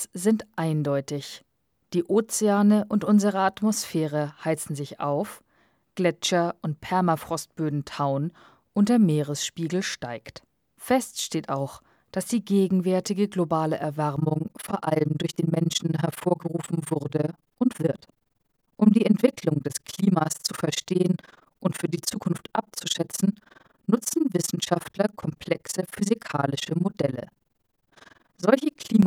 sind eindeutig. Die Ozeane und unsere Atmosphäre heizen sich auf, Gletscher und Permafrostböden tauen und der Meeresspiegel steigt. Fest steht auch, dass die gegenwärtige globale Erwärmung vor allem durch den Menschen hervorgerufen wurde und wird. Um die Entwicklung des Klimas zu verstehen und für die Zukunft abzuschätzen, nutzen Wissenschaftler komplexe physikalische Modelle. Solche